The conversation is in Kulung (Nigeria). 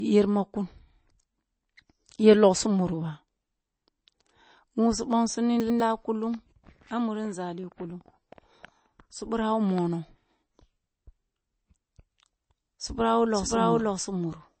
yar makkun yar inghsiuru ba, mu su bongsini lah kullung, a muri nzali kullung su ɓira wo mono, su bira wo lughai muru,